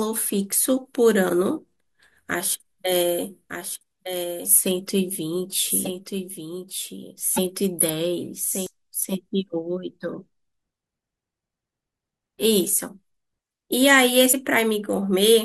fixo por ano, acho que é 120, 110, 108. Isso. E aí esse Prime Gourmet,